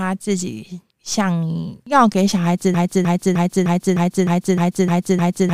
自己想要给小孩子的